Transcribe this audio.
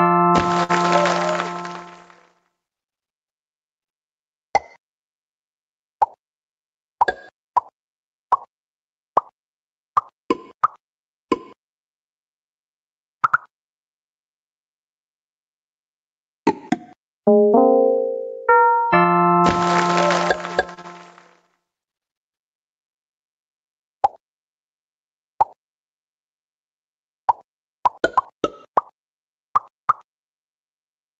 Thank you.